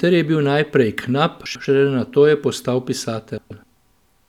je bil najprej knap, šele nato je postal pisatelj.